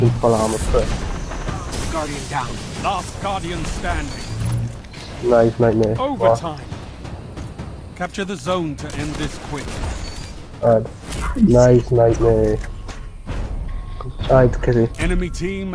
full armor first. Guardian down. Last guardian standing. Nice Nitemare. Overtime. Wow. Capture the zone to end this quick. Nice Nitemare. Alright, Kitty. Enemy team